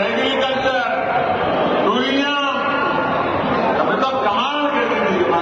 agriculture